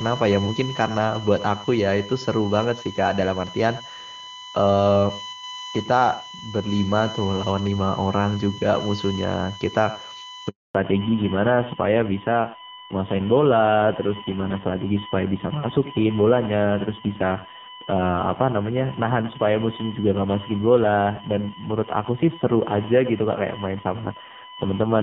kenapa ya? Mungkin karena buat aku ya itu seru banget sih Kak. Dalam artian eh kita berlima tuh lawan lima orang juga musuhnya. Kita strategi gimana supaya bisa nguasain bola, terus gimana strategi supaya bisa masukin bolanya, terus bisa eh, apa namanya nahan supaya musuhnya juga nggak masukin bola. Dan menurut aku sih seru aja gitu Kak kayak main sama teman-teman